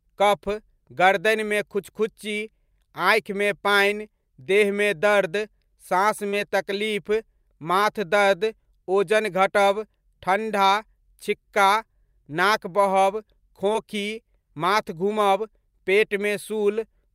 कफ, गरदनिमे खुचखुची, आँखिमे पानि, देहमे दर्द, साँस मे तकलीफ, माथ दर्द, ओजन घटब, ठण्ढा, छिक्का, नाक बहब, खोँखी, माथ घुमब, पेटमे शूल,